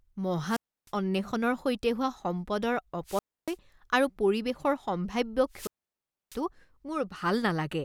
মহাকাশ অন্বেষণৰ সৈতে হোৱা সম্পদৰ আৰু পৰিৱেশৰ সম্ভাৱ্য মোৰ ভাল নালাগে।